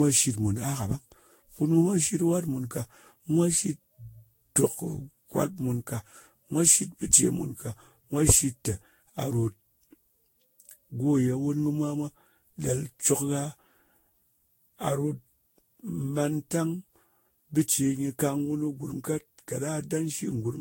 mwa shit mun a ka ɓang. Punu mwa shit wat mun ka. Mwa shit tok gwalp mun ka. Mwa shit bije mun ka. Mwa shit ta a rot go ye wun khe mwa ɗel cok gha, a rot mantang bije ye kan wun khi gurum kat. Kaɗang a dan shi gurum